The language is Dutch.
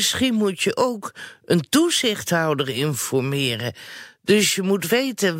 misschien moet je ook een toezichthouder informeren. Dus je moet weten